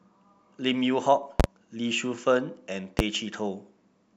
Lim Yew Hock Lee Shu Fen and Tay Chee Toh